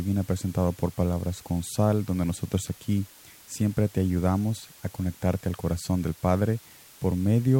Divina presentado por Palabras con Sal, donde nosotros aquí siempre te ayudamos a conectarte al corazón del Padre por medio